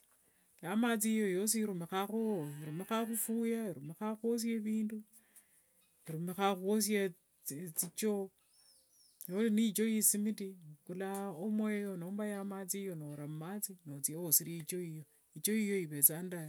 Mathi hiyo imalanga ieumikhakho khufuya, irumikha khuosia vindu, irumikha khuosia thichoo. Noli neichoo ya isimiti, ovukula omo eyo nomba ya mathi iyo, nora umathi nothia wosiria ichoo yiyo. Ichoo yiyo ivethanga nende